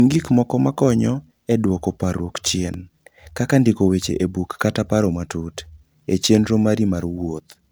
gik moko makonyo e duoko parruok chien, kaka ndiko weche e buk kata paro matut, e chenro mari mar wuoth.